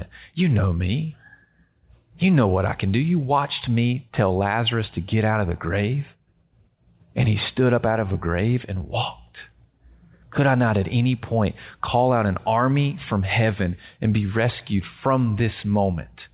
You know me. You know what I can do. You watched me tell Lazarus to get out of the grave, and he stood up out of a grave and walked. Could I not at any point call out an army from heaven and be rescued from this moment?